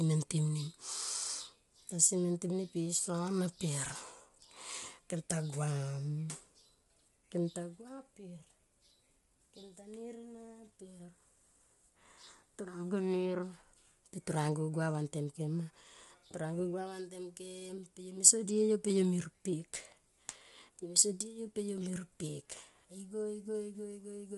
simen im ni ta simentim ni pisa na per kem ta guam. kem ta gua per. kem ta gua per. kem ta nir ena per tunangu nir pe turangu gua vantem kem ma. Turangu gua vantem kem pe yo me so die yo pe yo me rpek. yo me so die yo pe yo merpek igo igo igo